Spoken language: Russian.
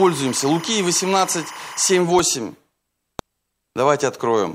пользуемся. Луки 18, 7, 8. Давайте откроем.